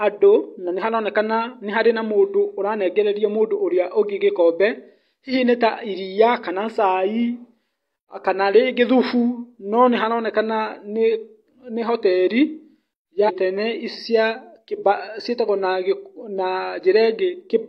andũ , na nĩ haronekana nĩ harĩ na mũndũ ũranengereria mũndũ ũrĩa ũngĩ gĩkombe, hihi nĩta iria, kana cai , kana rĩngĩ thubu, no nĩ haronekana nĩ hoteri, ya gĩtene cia ciĩtagwo na njĩra ĩngĩ